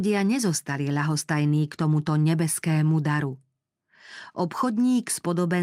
ľudia nezostali ľahostajní k tomuto nebeskému daru – Obchodník z